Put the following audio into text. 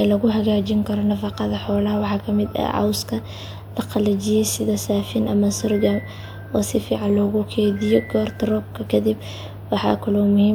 ee lagu hagaajin karo nafaqada xoolaha waxaa ka mid ah cawska la qalajiyay sida saafiin ama sorghum oo si fiican loogu keydiyo goorta roobka kadib. Waxaa kale oo muhiim